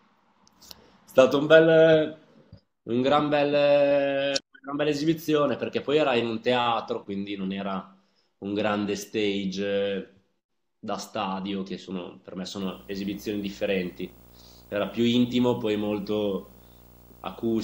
stato un bel, un gran bel, una gran bella esibizione perché poi era in un teatro, quindi non era un grande stage eh, da stadio, che sono, per me sono esibizioni differenti. Era più intimo, poi molto